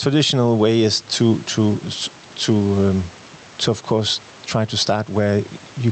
traditional way is to to to um, to of course try to start where you